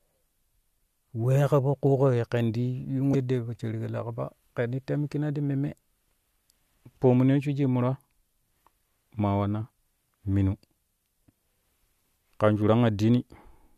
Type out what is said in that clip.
weeƙo po ƙuuƙo ye ƙen ti yuun yeddee po shaariƙo leƙan ba ken ti taimikina ti memme pomun ye shwijii muraa maa wanna minu kan shuran addini